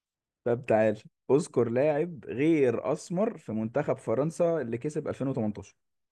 طب تعال اذكر لاعب غير اسمر في منتخب فرنسا اللي كسب 2018